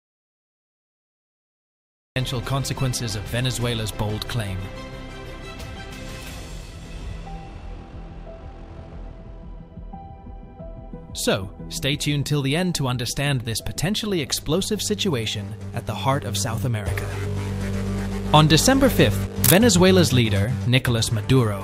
referendum's potential consequences of Venezuela's bold claim. So, stay tuned till the end to understand this potentially explosive situation at the heart of South America. On December 5th, Venezuela's leader, Nicolas Maduro,